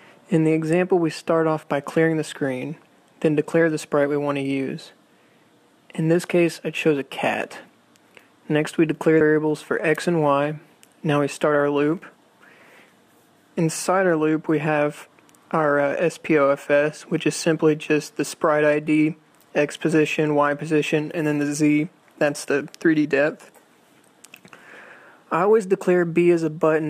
In the example, we start off by clearing the screen, then declare the sprite we want to use. In this case, I chose a cat. Next, we declare variables for x and y. Now we start our loop. Inside our loop, we have our uh, SPOFS, which is simply just the sprite ID, X position, Y position, and then the Z. That's the 3D depth. I always declare B as a button